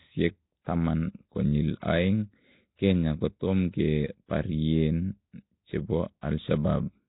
kenyisyeek taman konyil aeng ,Kenya kotomkee baryeen chebo Alshabaab